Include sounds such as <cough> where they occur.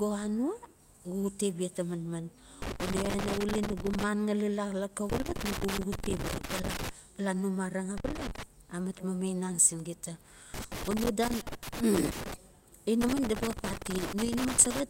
xa anua xuxute bia ta manman o nawe ya we na uli nugu man ngali la la xa xolot nugu xuxute bia, bala, bala no mareng abala a mat mamainang sin gita. Ono dan <noise> inaman di ba xap ati no inemen chaxa